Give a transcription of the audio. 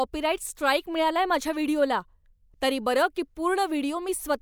Copyright strike मिळालाय माझ्या व्हिडिओला. तरी बरं की पूर्ण व्हिडिओ मी स्वतः